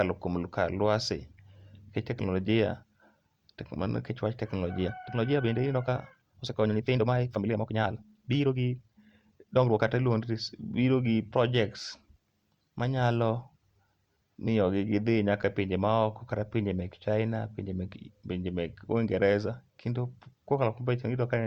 kokalo kuom ka lwase. E teknolojia, mano e wach teknolojia. teknolojia bende ineno ka osekonyo nyithindo ma aye familia ma ok nyal. Biro gi dongruok kata iluongo ni biro gi projects ma nyalo miyogi gidhi nyaka e pinje maoko, kata pinje mek China, pinje mek Uingereza. Kendo kokalo kuom kobreach iyudo ka